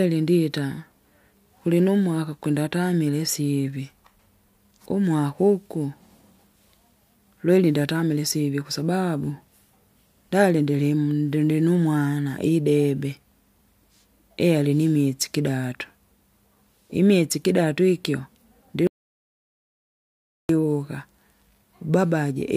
ndita, kulinumwaka kwenda atamile isivi, umwaka uku, lweri ndatamile isivi kwasababu, ndali ndilimu ndini numwana idebe, eehe alinimisi kidatu. Imwitsi ikidatu ikyo ndilutana ndikiliuka, ubaba aje